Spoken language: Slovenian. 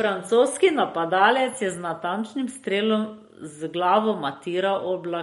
Francoski napadalec je z natančnim strelom z glavo matiral Oblaka.